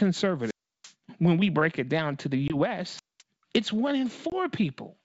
conservative. When we break it down to the US, it's one in four people